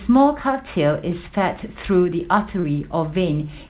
small catheter is fed through the artery or vein